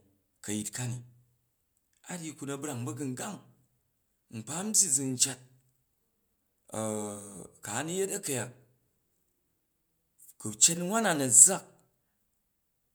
ka̱yit kani a ryyi ku na̱ brang ba̱gungang, nkpa nbbyyi zu n cat ku a nu yet a̱ku̱yak ku cet wan na na zzak,